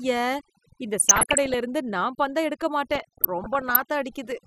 இந்த சாக்கடைல இருந்து நான் பந்த எடுக்க மாட்டேன். ரொம்ப நாத்தம் அடிக்குது